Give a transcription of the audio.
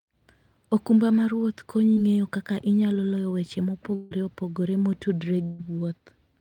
okumba mar wuoth konyi ng'eyo kaka inyalo loyo weche mopogore opogore motudore wuoth.